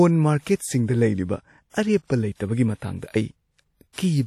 bond ꯃꯥꯔꯀꯦꯠꯁꯤꯡꯗ ꯂꯩꯔꯤꯕ ꯑꯔꯦꯞꯄ ꯂꯩꯇꯕꯒꯤ ꯃꯇꯥꯡꯗ ꯑꯩ ꯀꯤꯕ